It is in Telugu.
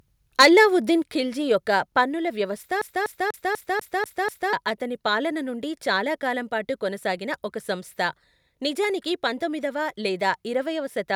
అల్లావుద్దీన్ ఖిల్ల్జీ యొక్క పన్నుల వ్యవస్థ అతని పాలన నుండి చాలా కాలం పాటు కొనసాగిన ఒక సంస్థ, నిజానికి పందొమ్మిదవ లేదా ఇరవయ్యవ